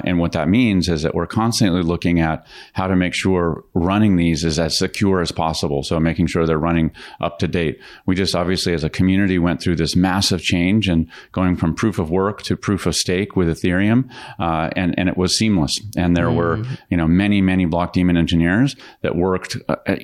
and what that means is that we're constantly looking at how to make sure running these is as secure as possible so making sure they're running up to date we just obviously as a community went through this massive change and going from proof of work to proof of stake with ethereum uh, and, and it was seamless and there mm. were you know many many Blockdaemon engineers that worked uh, uh,